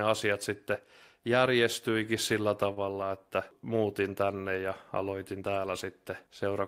asiat sitten järjestyikin sillä tavalla, että muutin tänne ja aloitin täällä sitten